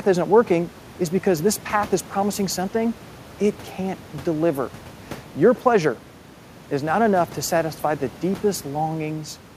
isn't working is because this path is promising something it can't deliver. Your pleasure is not enough to satisfy the deepest longings